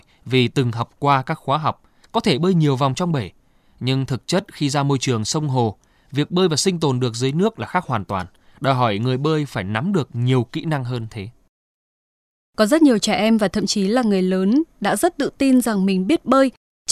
vì từng học qua các khóa học, có thể bơi nhiều vòng trong bể. Nhưng thực chất khi ra môi trường sông hồ, việc bơi và sinh tồn được dưới nước là khác hoàn toàn, đòi hỏi người bơi phải nắm được nhiều kỹ năng hơn thế. Có rất nhiều trẻ em và thậm chí là người lớn đã rất tự tin rằng mình biết bơi